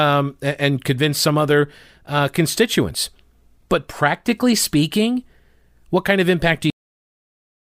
um, and convince some other uh, constituents. But practically speaking, what kind of impact do